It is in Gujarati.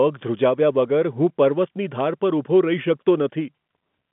પગ ધ્રુજાવ્યા વગર હું પર્વતની ધાર પર ઊભો રહી શકતો નથી.